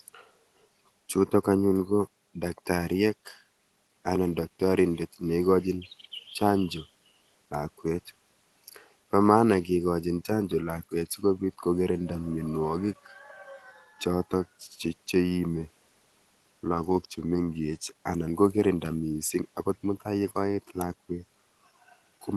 Chutok anyun ko daktaryek anan daktorindet neikochin chanjo lakwet. Po maana kikochin chanjo lakwet sikobit kokirinda mienwokik chotok cheiimi lagok chemenkech anan kokirinda mising akot mutai kokaet lakwet ko